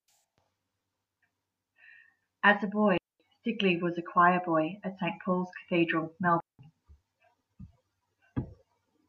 As a boy, Sigley was a choir boy at Saint Paul's Cathedral, Melbourne.